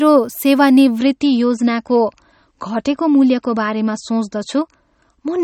सेवानिवृत्ति योजनाको घटेको मूल्यको बारेमा सोच्दछु म